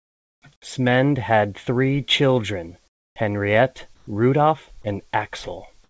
Smend had three children: Henriette, Rudolf and Axel.